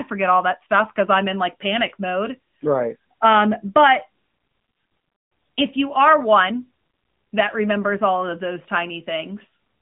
forget all that stuff because I'm in like panic mode. Right. Um, but if you are one that remembers all of those tiny things,